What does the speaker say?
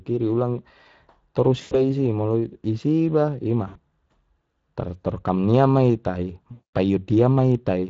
kiri ulang torus isi molo isi iba ima, tar terkam ia ma ita i ipaiut ia ma ita i